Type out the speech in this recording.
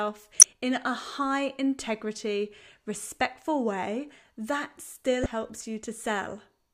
in a high integrity, respectful way that still helps you to sell.